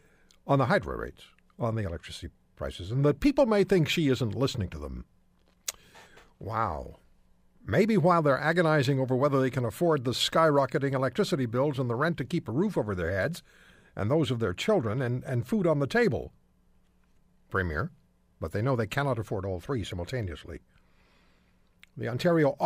on the hydro rates, on the electricity prices, and that people may think she isn't listening to them. Wow. Maybe while they're agonizing over whether they can afford the skyrocketing electricity bills and the rent to keep a roof over their heads and those of their children and, and food on the table. Premier. But they know they cannot afford all three simultaneously. The Ontario